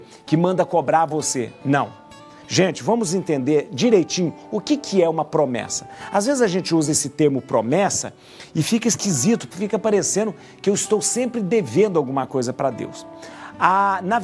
que manda cobrar você. Não. Gente, vamos entender direitinho o que, que é uma promessa. Às vezes a gente usa esse termo promessa e fica esquisito, fica parecendo que eu estou sempre devendo alguma coisa para Deus. A, na